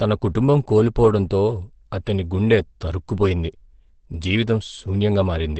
తన కుటుంబం కోల్పోవడంతో, అతని గుండె తరుక్కుపోయింది, జీవితం శూన్యంగా మారింది.